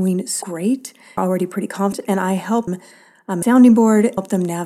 doing so great already pretty confident. And I help them um, sounding board help them